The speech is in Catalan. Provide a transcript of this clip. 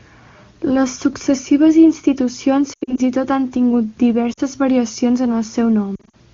Les successives institucions fins i tot han tingut diverses variacions en el seu nom.